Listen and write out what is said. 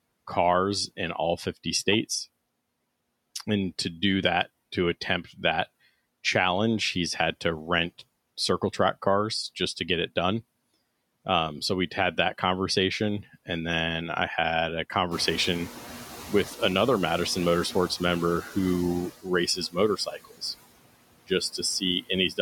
cars in all 50 states. And to do that, to attempt that challenge, he's had to rent circle track cars just to get it done. Um, so we had that conversation. And then I had a conversation with another Madison Motorsports member who races motorcycles just to see, and he's